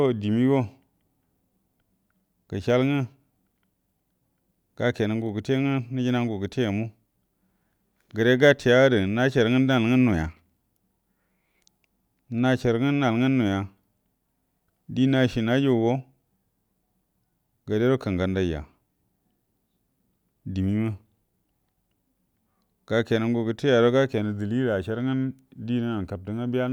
dimigo gəshal nga gakenə ngu gəte nga nijina ngu gətemu gəre gatiya də nasharə nga nal nga buya nasharrə nga nal uga nuya di nashi najugugo gadero kəngandanja dimima gakenə ngu gəteyaro gakenə dili də asharə nga di nənanə kabə tə nga biyaro